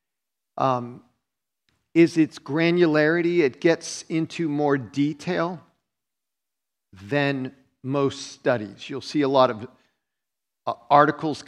um, is its granularity. It gets into more detail than most studies. You'll see a lot of uh, articles